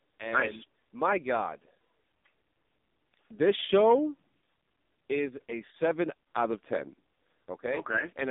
And nice. my God, this show is a seven out of ten. Okay. Okay. And